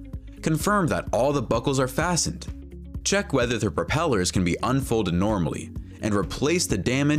Confirm that all the buckles are fastened. Check whether the propellers can be unfolded normally, and replace the damaged